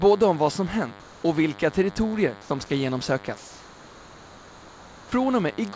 både om vad som hänt och vilka territorier som ska genomsökas. Från och med